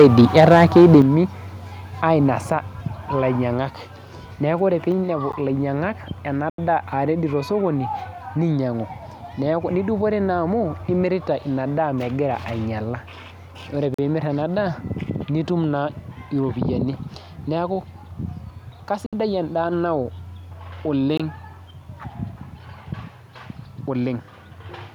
ready. Etaa kidimi ainasa ilainyang'ak. Neeku ore pinepu ilainyang'ak enadaa ah ready tosokoni, ninyang'u. Neku nidupore naa amu imirita inadaa megira ainyala. Ore pimir enadaa, nitum naa iropiyiani. Neeku kasidai endaa nao oleng oleng.